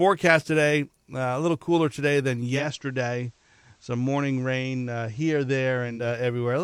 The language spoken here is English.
Forecast today, uh, a little cooler today than yesterday some morning rain uh, here, there, and uh, everywhere. A